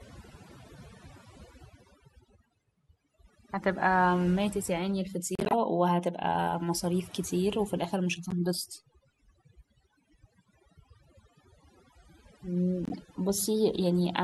هتبقى ماتت يا عيني الفطيرة وهتبقى مصاريف كتير وفي الآخر مش هتنبسطي مم، بصي يعني